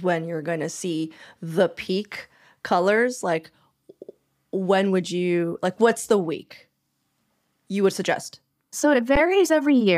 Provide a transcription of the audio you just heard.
when you're going to see the peak colors." Like when would you like what's the week? you would suggest? So it varies every